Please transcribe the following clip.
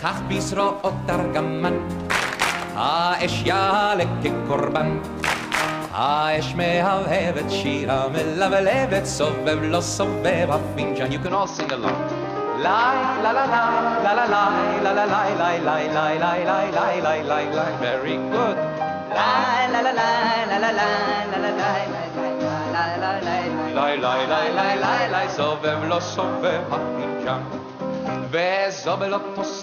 בזרועות ארגמן, האש יעלה כקורבן. האש מהבהבת שירה מלבלבת סובב לא סובב הפינג'ן, you can all sing along. Lie, la la la, la la lie, la la lie, lie, lie, lie, lie, lie, lie, lie, lie, lie, very good. Lie, la la lie, la la lie, la la lie, lie, lie. לי, לי, לי, לי, לי, לי, סובב לא סובב הפיג'ם. וזו בלא